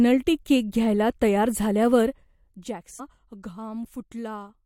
Penalty kick घ्यायला तयार झाल्यावर जॅक्सनच्या घाम फुटला.